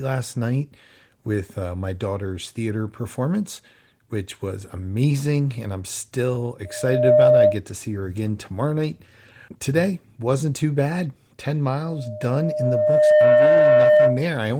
last night with uh, my daughter's theater performance, which was amazing, and I'm still excited about it. I get to see her again tomorrow night. Today wasn't too bad. 10 miles done in the books and really nothing there. I only